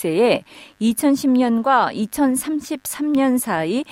2010년과 2033년 사이